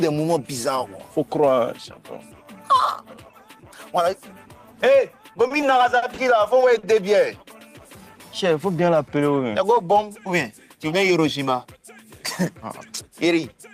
des moments bizarres quoi. Faut croire, champion. Voilà. Hé, hey, Gomi Nagasaki là, faut vous bien. Chef, faut bien l'appeler ou Go ou bien. Tu viens Hiroshima. Ah. Eri,